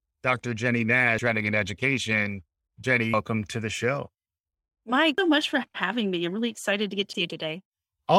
Dr. Jenny Nash Trending in Education. Jenny, welcome to the show. Mike, so much for having me. I'm really excited to get to you today.